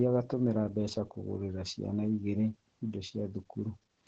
agatũmĩra mbeca kũgũrĩra ciana igirĩ indo cia cukuru